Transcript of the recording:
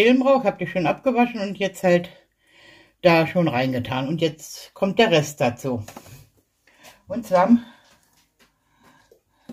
schälen braucht. Habt ihr schon abgewaschen und jetzt halt da schon reingetan. Und jetzt kommt der Rest dazu. Und zwar